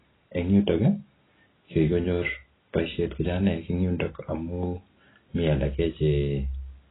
Eng yutok, ko kikonyor boisiet vijanaek en yundok amu mii alake che